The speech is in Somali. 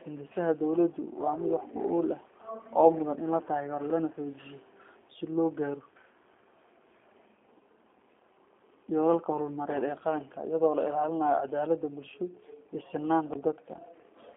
hindisaha dowladdu waa mid wax ku ool ah oo mudan in la taageero lana xoojiyo si loo gaaro yoolalka horumarineed ee qaranka, iyadoo la ilaalinayo caddaaladda bulsho iyo sinnaanta dadka.